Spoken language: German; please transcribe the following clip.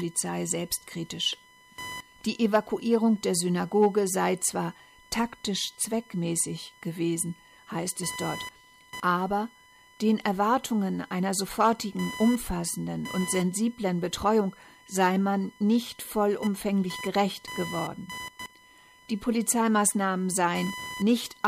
selbstkritisch. Die Evakuierung der Synagoge sei zwar taktisch zweckmäßig gewesen, heißt es dort, aber den Erwartungen einer sofortigen, umfassenden und sensiblen Betreuung sei man nicht vollumfänglich gerecht geworden. Die Polizeimaßnahmen seien nicht